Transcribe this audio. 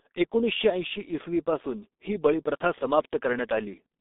एकोणीसशे ऐंशी इसवी पासून ही बळीप्रथा समाप्त करण्यात आली.